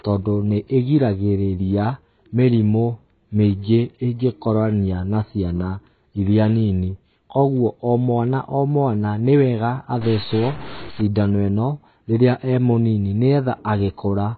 tondũ nĩ ĩgiragĩrĩria mĩrimũ mĩingĩ ĩngĩkorania na ciana irĩa nini kogwo o mwana o mwana nĩ wega athecwo cindano ĩ no rĩrĩa e mũnini nĩgetha agĩkũra